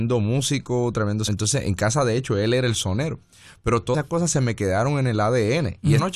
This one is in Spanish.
músico, tremendo... Entonces, en casa, de hecho, él era el sonero. Pero todas esas cosas se me quedaron en el ADN. Y noche